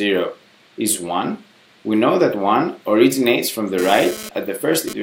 0 is 1, we know that 1 originates from the right at the first